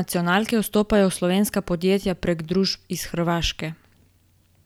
multinacionalke vstopajo v slovenska podjetja prek družb iz Hrvaške?